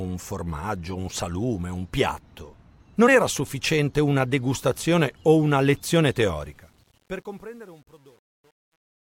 un formaggio, un salume, un piatto, non era sufficiente una degustazione o una lezione teorica. Per comprendere un prodotto è necessario